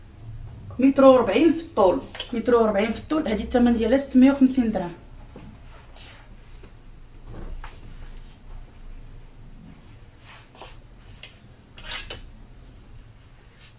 مترو وربعين في الطول مترو وربعين في الطول هذه الثمن ديالها ستمية وخمسين درهم